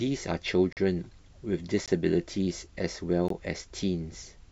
these are children with disabilities as well as teens